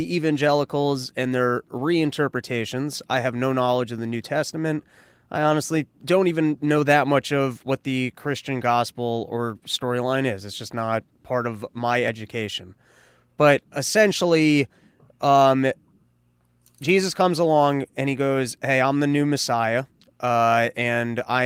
the evangelicals and their reinterpretations, I have no knowledge of the New Testament. I honestly don't even know that much of what the Christian gospel or storyline is. It's just not part of my education. But essentially, um, Jesus comes along and he goes, "Hey, I'm the new Messiah, uh, and I